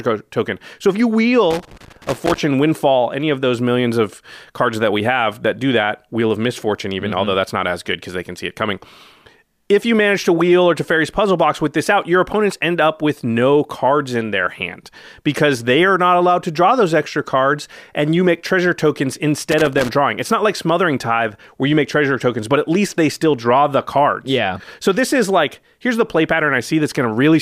co- token so if you wheel of Fortune, Windfall, any of those millions of cards that we have that do that, Wheel of Misfortune, even, mm-hmm. although that's not as good because they can see it coming. If you manage to wheel or to Teferi's puzzle box with this out, your opponents end up with no cards in their hand because they are not allowed to draw those extra cards and you make treasure tokens instead of them drawing. It's not like Smothering Tithe where you make treasure tokens, but at least they still draw the cards. Yeah. So this is like here's the play pattern I see that's going to really